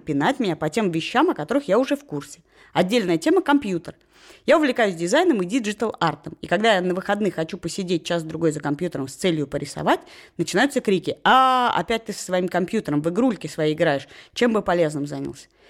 пинать меня по тем вещам, о которых я уже в курсе. Отдельная тема – компьютер – я увлекаюсь дизайном и диджитал-артом. И когда я на выходных хочу посидеть час-другой за компьютером с целью порисовать, начинаются крики. А, опять ты со своим компьютером в игрульки свои играешь. Чем бы полезным занялся?